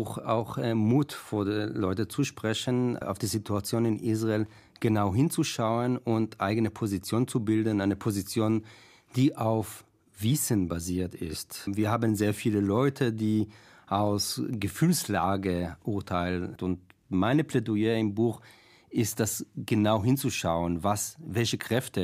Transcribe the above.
Buch auch äh, Mut vor den Leuten zusprechen, auf die Situation in Israel genau hinzuschauen und eigene Position zu bilden, eine Position, die auf Wissen basiert ist. Wir haben sehr viele Leute, die aus Gefühlslage urteilen und meine Plädoyer im Buch ist das genau hinzuschauen, was welche Kräfte